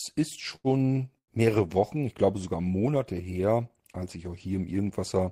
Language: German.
ist schon mehrere Wochen, ich glaube sogar Monate her, als ich euch hier im Irgendwasser